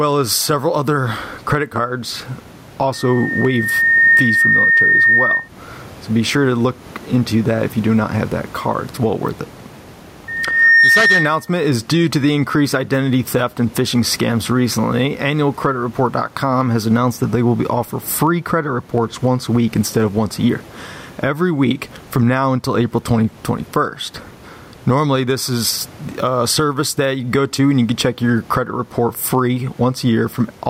well as several other credit cards also waive fees for military as well. So be sure to look into that if you do not have that card. It's well worth it. The second announcement is due to the increased identity theft and phishing scams recently. AnnualCreditReport.com has announced that they will offer free credit reports once a week instead of once a year, every week from now until April 2021. Normally, this is a service that you go to and you can check your credit report free once a year from